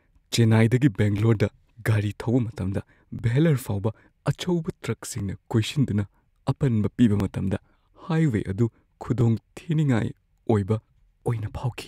ꯆꯦꯟꯅꯥꯏꯗꯒꯤ ꯕꯦꯡꯒꯂꯣꯔꯗ ꯒꯥꯔꯤ ꯊꯧꯕ ꯃꯇꯝꯗ ꯚꯦꯜꯂꯣꯔ ꯐꯥꯎꯕ ꯑꯆꯧꯕ ꯇ꯭ꯔꯛꯁꯤꯡꯅ ꯀꯣꯏꯁꯤꯟꯗꯨꯅ ꯑꯄꯟꯕ ꯄꯤꯕ ꯃꯇꯝꯗ ꯍꯥꯏꯋꯦ ꯑꯗꯨ ꯈꯨꯗꯣꯡꯊꯤꯅꯤꯡꯉꯥꯏ ꯑꯣꯏꯕ ꯑꯣꯏꯅ ꯐꯥꯎꯈꯤ꯫